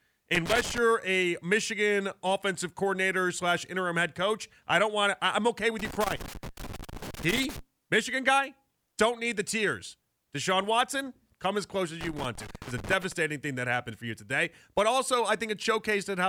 Unless you're a Michigan offensive coordinator slash interim head coach, I don't want to, I'm okay with you crying. He, Michigan guy, don't need the tears. Deshaun Watson, come as close as you want to. It's a devastating thing that happened for you today. But also, I think it showcased how